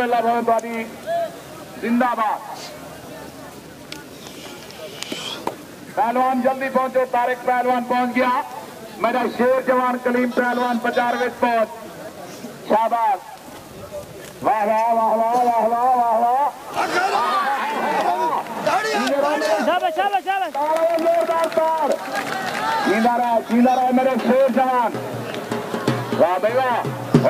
ਲਾ ਤੁਹਾਡੀ ਜ਼ਿੰਦਾਬਾਦ पहलवान जल्दी पहुंचो तारिक पहलवान पहुंच गया मेरा शेर जवान कलीम पहलवान पचारवे पहुंच शाबाश वाह वाह वाह वाह वाह वाह वाह वाह मेरे शेर जवान वाह भाई वाह